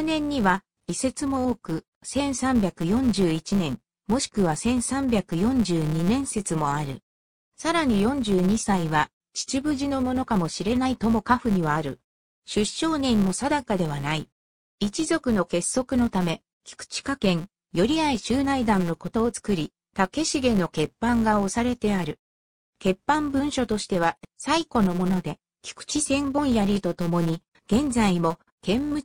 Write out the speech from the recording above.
年には遺説も多く、1341年、もしくは1342年説もある。さらに42歳は、秩父寺のものかもしれないとも家父にはある。出生年も定かではない。一族の結束のため、菊池家県、寄合州内団のことを作り、竹重の欠板が押されてある。欠板文書としては最古のもので、菊池千本槍と共に、現在も県務